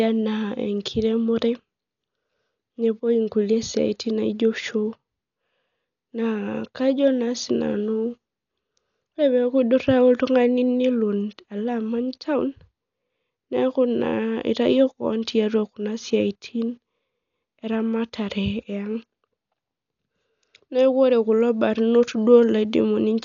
ana enkiremore, nepuoi shoo neaku kajo nanu ore teneaku idura oltungani nelo amany taun neaku itawuo keon tiatua kuna siatin eramatare eang, neaku ore kulo barnot oidimu